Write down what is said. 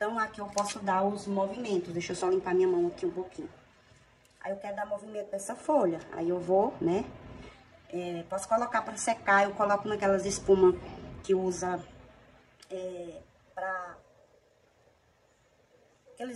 aqui eu posso dar os movimentos. Deixa eu só limpar minha mão aqui um pouquinho. Aí eu quero dar movimento pra essa folha. Aí eu vou, né? É, posso colocar para secar, eu coloco naquelas espuma que usa é, para aqueles